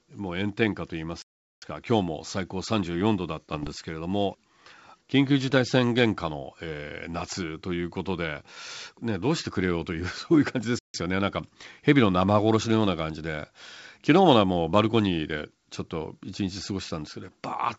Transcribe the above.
もう炎天下といいますか今日も最高34度だったんですけれども緊急事態宣言下の、えー、夏ということで、ね、どうしてくれよという そういう感じですよねなんか蛇の生殺しのような感じで昨日も、ね、もうバルコニーでちょっと一日過ごしたんですけどバー